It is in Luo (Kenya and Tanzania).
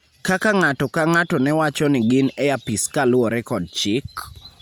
kaka ng�ato ka ng�ato ne wacho ni gin e apis kaluwore kod chik,